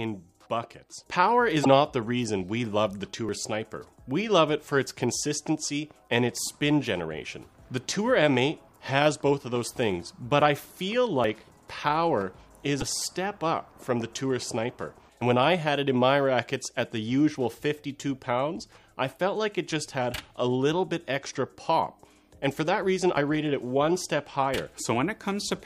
in buckets. Power is not the reason we love the Tour Sniper. We love it for its consistency and its spin generation. The Tour M8 has both of those things, but I feel like power is a step up from the Tour Sniper. And when I had it in my rackets at the usual 52 pounds, I felt like it just had a little bit extra pop. And for that reason, I rated it one step higher. So when it comes to